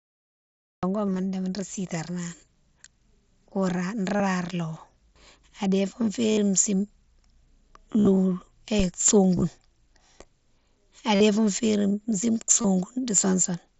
Dongoma dimo nro sitana ni wou rare, nro rare lé wo, adéfounne férine u'sime loulou é sogounne, adéfoune férine u'sime sogounne di sousoune,